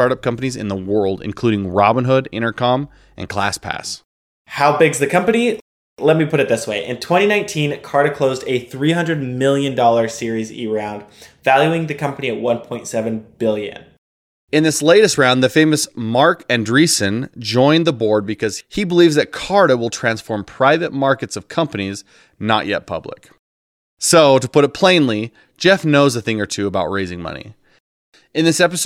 startup companies in the world, including Robinhood, Intercom, and ClassPass. How big's the company? Let me put it this way. In 2019, Carta closed a $300 million Series E round, valuing the company at $1.7 billion. In this latest round, the famous Marc Andreessen joined the board because he believes that Carta will transform private markets of companies not yet public. So, to put it plainly, Jeff knows a thing or two about raising money. In this episode,